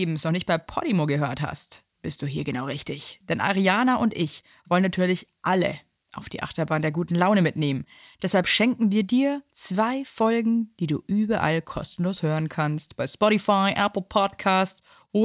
Lebens noch nicht bei Podimo gehört hast, bist du hier genau richtig. Denn Ariana und ich wollen natürlich alle auf die Achterbahn der guten Laune mitnehmen. Deshalb schenken wir dir zwei Folgen, die du überall kostenlos hören kannst. Bei Spotify, Apple Podcasts